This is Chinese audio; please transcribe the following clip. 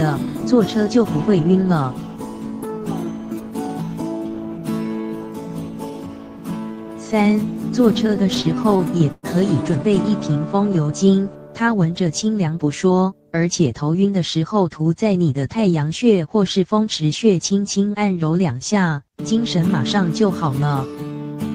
的，坐车就不会晕了。三，坐车的时候也可以准备一瓶风油精，它闻着清凉不说，而且头晕的时候涂在你的太阳穴或是风池穴，轻轻按揉两下，精神马上就好了。